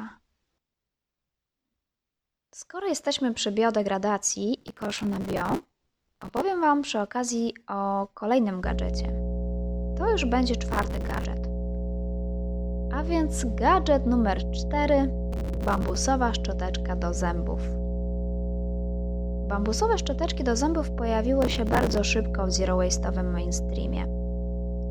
Skoro jesteśmy przy biodegradacji i koszu na bio, opowiem Wam przy okazji o kolejnym gadżecie. To już będzie czwarty gadżet. A więc gadżet numer 4 bambusowa szczoteczka do zębów. Bambusowe szczoteczki do zębów pojawiły się bardzo szybko w zero waste'owym mainstreamie.